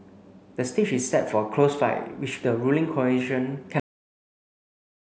the stage is set for a close fight which the ruling coalition cannot